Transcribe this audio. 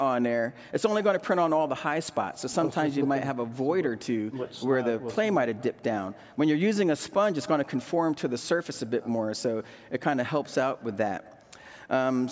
on there, it's only going to print on all the high spots. So sometimes you might have a void or two where the clay might have dipped down. When you're using a sponge, it's going to conform to the surface a bit more. So it kind of helps out with that. Um,